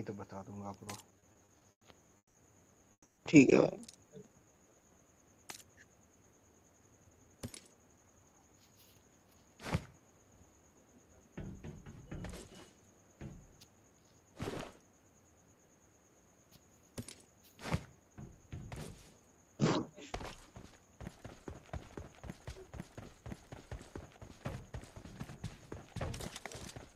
तो बता दूंगा आपको ठीक है भाई